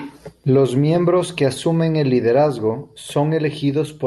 Los miembros que asumen el liderazgo son elegidos por